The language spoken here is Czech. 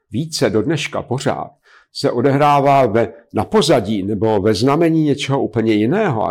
více do dneška pořád se odehrává ve, na pozadí nebo ve znamení něčeho úplně jiného, a